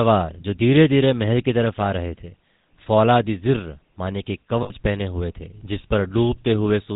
सवार जो धीरे धीरे महल की तरफ आ रहे थे फौलाद जिर्र माने के कवच पहने हुए थे जिस पर डूबते हुए